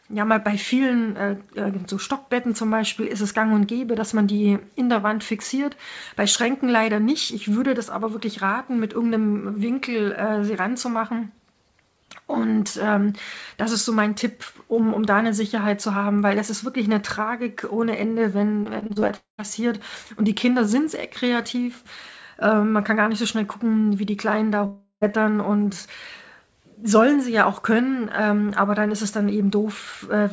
Ja, mal bei vielen äh, äh so Stockbetten zum Beispiel ist es gang und gäbe, dass man die in der Wand fixiert. Bei Schränken leider nicht. Ich würde das aber wirklich raten, mit irgendeinem Winkel äh, sie ranzumachen und ähm, das ist so mein Tipp, um, um da eine Sicherheit zu haben, weil das ist wirklich eine Tragik ohne Ende, wenn, wenn so etwas passiert. Und die Kinder sind sehr kreativ. Ähm, man kann gar nicht so schnell gucken, wie die Kleinen da hochklettern und sollen sie ja auch können, ähm, aber dann ist es dann eben doof, äh,